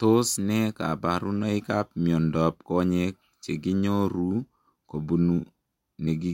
Tos nee kabarunoik ap Miondoop konyek ,chekinyoruu kobunuu